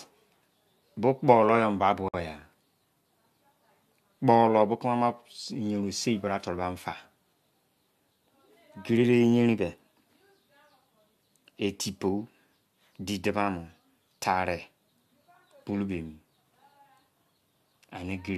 tipoloyo ta bele ya thtalu ba tceme ma si seibra ba fa, gerene yamin beh, etikpo di dubamor-tare buh ke